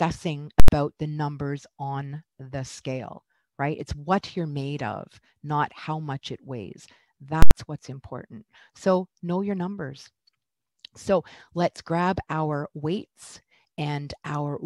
obsessing about the numbers on the scale, right? It's what you're made of, not how much it weighs. That's what's important. So know your numbers. So let's grab our weights and our